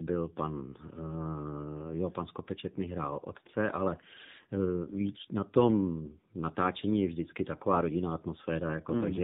byl, pan, eh, jo, pan Skopeček mi hrál otce, ale eh, víc na tom natáčení je vždycky taková rodinná atmosféra, jako, mm. takže